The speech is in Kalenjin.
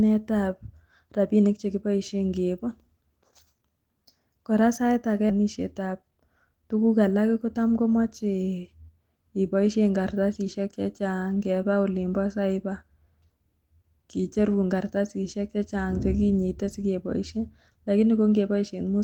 lipanetab rapinik chekiboisien kepun kora sait ake lipanishetab tukuk alak kotam komoche iboisien kartasisiek chechang kepaa olimp'cyber' kicherun kartasisiek cheng'ang chekinyite sikeboisien lakini ko ngeboisien